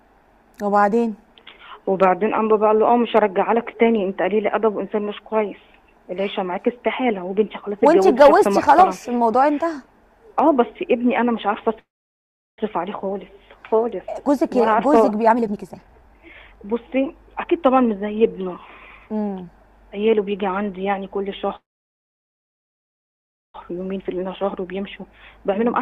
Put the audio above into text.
وبعدين وبعدين قام بابا قال له اه مش هرجع لك تاني انت قليل ادب وانسان مش كويس العيشه معاك استحاله وبنتي خلاص وانت اتجوزتي خلاص الموضوع انتهى اه بس ابني انا مش عارفه اصرف عليه خالص خالص جوزك جوزك بيعامل ابنك ازاي بصي اكيد طبعا مش زي ابنه امم عياله بيجي عندي يعني كل شهر يومين في الشهر وبيمشوا بعملهم لهم